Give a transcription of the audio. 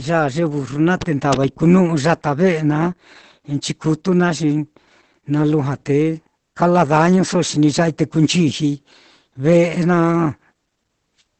yaa ye burru naá te ndavai junu'u yata ve'e naá, nchikutu naá xi na lujua te kala dañuso xi ni yaai te kunchijii ve'e naá.